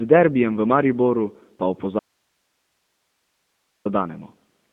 derbijem v Mariboru pa opozarja: zadenemo.